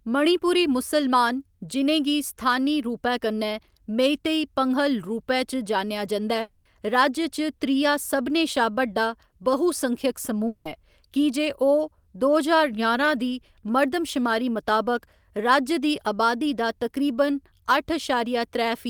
मणिपुरी मुसलमान, जि'नें गी स्थानी रूपै कन्नै मेईतेई पंगहल रूपै च जानेआ जंदा ऐ, राज्य च त्रिया सभनें शा बड्डा बहुसंख्यक समूह् ऐ की जे ओह्‌‌ दो ज्हार ञारां दी मर्दमशमारी मताबक राज्य दी अबादी दा तकरीबन अट्ठ अशारिया त्रै